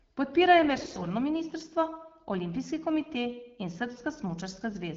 Podpirajo me resorno ministrstvo, olimpijski komite in srbska smučarska zveza.